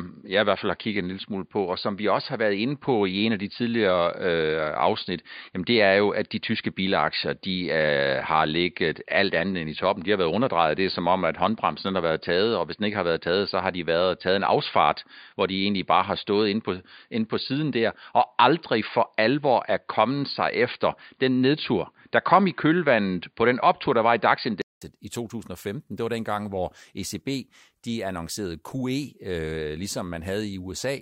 jeg i hvert fald har kigget en lille smule på, og som vi også har været inde på i en af de tidligere øh, afsnit, jamen det er jo, at de tyske bilaktier, de øh, har ligget alt andet end i toppen. De har været underdrejet. Det er som om, at håndbremsen har været taget, og hvis den ikke har været taget, så har de været taget en afsfart, hvor de egentlig bare har stået inde på, inde på siden der, og aldrig for alvor er kommet sig efter den nedtur, der kom i kølvandet på den optur, der var i DAX-indekset i 2015. Det var dengang, hvor ECB de annoncerede QE, øh, ligesom man havde i USA,